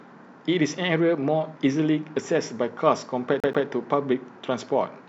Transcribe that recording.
IT is an area more easily accessed by cars compared to public transport